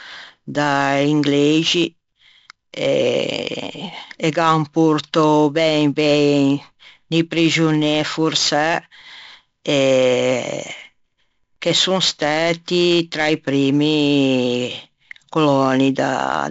da-i ingleixi e gh'an portou ben ben di prexonê forsæ eh che son stæti tra i primmi coloni